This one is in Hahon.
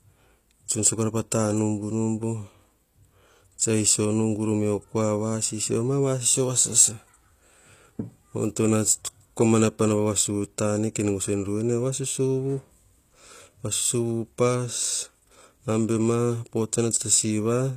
tsun sa kora pa tanumbu numbu, tsa iso nu, gur me okua, va sisio ma va sisio va sasa, onoto na komana pa vasuvu tane kene gusa en ruwene va susuvu. Va susuvu upas, ambe ma, potana tsa siva,